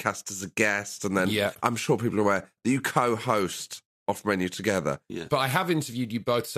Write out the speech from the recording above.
ACAST as a guest, and then yeah. I'm sure people are aware that you co host off menu together. Yeah. But I have interviewed you both